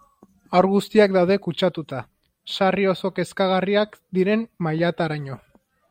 Haur guztiak daude kutsatuta, sarri oso kezkagarriak diren mailataraino.